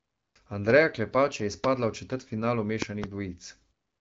Andreja Klepač je izpadla v četrtfinalu mešanih dvojic.